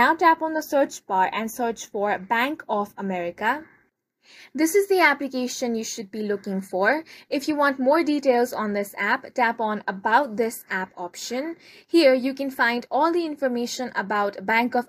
Now tap on the search bar and search for Bank of America. This is the application you should be looking for. If you want more details on this app, tap on About This App option. Here you can find all the information about Bank of